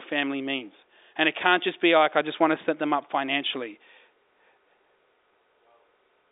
family means. And it can't just be like, I just want to set them up financially.